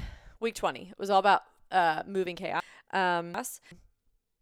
week 20. It was all about uh, moving chaos. Um,